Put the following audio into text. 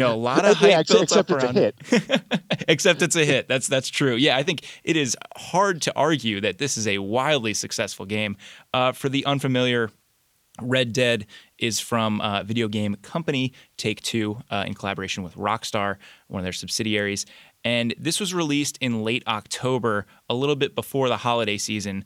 know, a lot of hype yeah, built except up around. it. except it's a hit. That's that's true. Yeah, I think it is hard to argue that this is a wildly successful game. Uh, for the unfamiliar, Red Dead is from uh, video game company Take Two uh, in collaboration with Rockstar, one of their subsidiaries. And this was released in late October, a little bit before the holiday season,